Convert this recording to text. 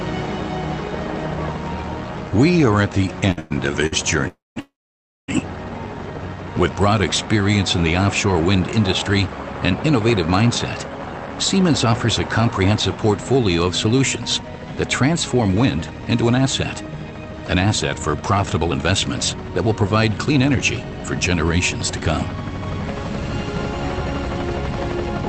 We are at the end of this journey. With broad experience in the offshore wind industry and innovative mindset, Siemens offers a comprehensive portfolio of solutions that transform wind into an asset an asset for profitable investments that will provide clean energy for generations to come.